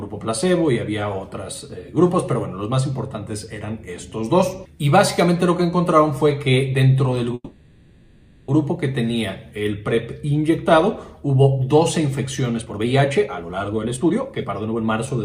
grupo placebo y había otros eh, grupos, pero bueno, los más importantes eran estos dos. Y básicamente lo que encontraron fue que dentro del grupo que tenía el PrEP inyectado hubo 12 infecciones por VIH a lo largo del estudio, que paró de nuevo en marzo